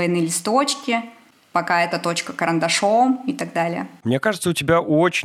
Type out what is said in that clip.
двойные листочки, пока эта точка карандашом и так далее. Мне кажется, у тебя